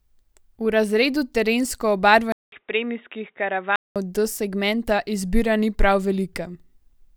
V razredu terensko obarvanih premijskih karavanov D segmenta izbira ni prav velika.